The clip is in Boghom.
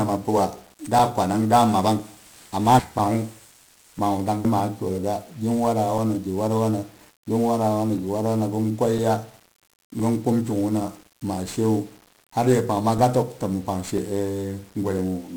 nama piwa gaa kwanang ga mabang anangngaak pangngu ya duakmal kwayeya. gin watra wunu, gi watra wunu, gin kwayiya gin kum kiguna ma shewu hal yepang ma ga tək təm pang shea goigu